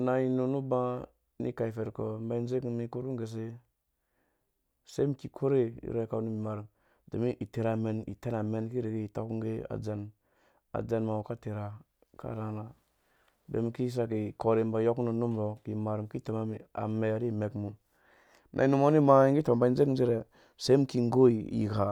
nuba ini ikai ifɛrkɔ iba idzeku ikur nggese? Use umum ikikirhe irhekut imar don iterha amɛn itɛna mɛn iki irigaya itɔkungge adzen adzen mum awu aka terha ka rharha on iki isaki ikorhe iba igokwu nu unuk urho imar mum iki itoma amɛk itoma anɛk ni imar mum umum inu umɔɔ ni ima ni ngge uto imba idzekum icere sai umum iginggoi igha